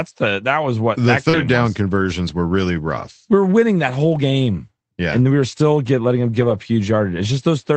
that's the that was what the third down was. conversions were really rough. We were winning that whole game. Yeah. And we were still get letting them give up huge yardage. It's just those third